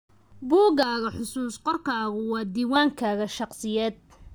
Buuggaaga xusuus qorkaagu waa diiwaankaaga shaqsiyeed.